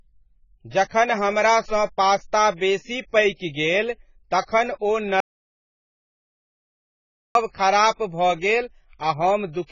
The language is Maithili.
जखन हमरासँ पास्ता बेसी पकि गेल तखन ओ नरम सभ खराप भऽ गेल आ हम